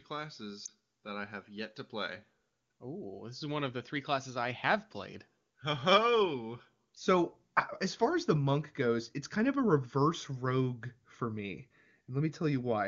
classes that I have yet to play. Oh, this is one of the three classes I have played. Ho ho! So, uh, as far as the monk goes, it's kind of a reverse rogue for me. And let me tell you why.